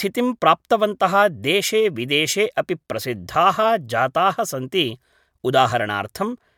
प्राप्तवन्तः देशे विदेशे अपि प्रसिद्धाः जाताः सन्ति उदाहरणार्थं